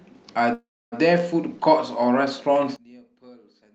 Are There Food Courts Or restaurants near Pearl Centre